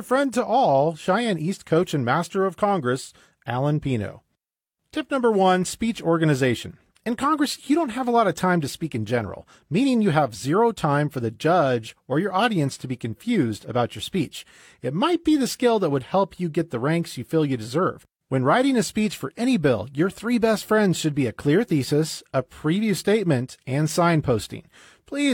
a friend to all, Cheyenne East coach and master of Congress, Alan Pino. Tip number one speech organization. In Congress, you don't have a lot of time to speak in general, meaning you have zero time for the judge or your audience to be confused about your speech. It might be the skill that would help you get the ranks you feel you deserve. When writing a speech for any bill, your three best friends should be a clear thesis, a preview statement, and signposting. Please